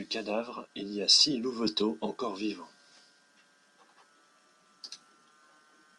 cadavre il y a six louveteaux encore vivants.